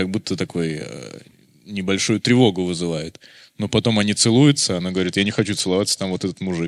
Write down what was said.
будто такой э, небольшую тревогу вызывает. Но потом они целуются, она говорит, я не хочу целоваться, там вот этот мужик,